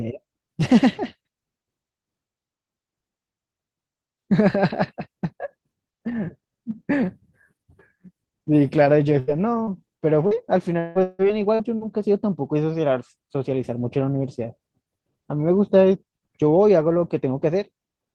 ve, y claro, yo decía, no, pero fue, al final pues bien igual, yo nunca he sido tampoco de socializar, socializar mucho en la universidad. A mí me gusta es, yo voy, hago lo que tengo que hacer